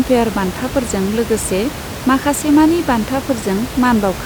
Filmfare बान्थाफोरजों लोगोसे माखासेमानि बान्थाफोरजों मान